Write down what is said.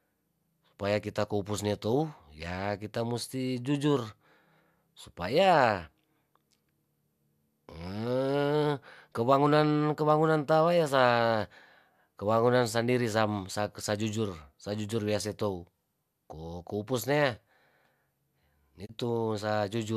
supaya kita koupus netou yaa kita musti jujur supaya kebagunan kebagunan tawai ya saa kewagunan sandiri sam sa sajujur. Sajujur wiasetou ko koupus nea, nito sa jujur.